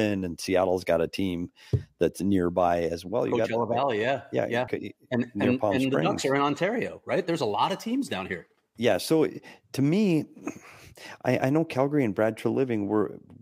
and seattle's got a team that's nearby as well you Coachella got valley yeah yeah yeah and, near and, Palm and Springs. the ducks are in ontario right there's a lot of teams down here yeah so to me I, I know Calgary and Brad Treliving were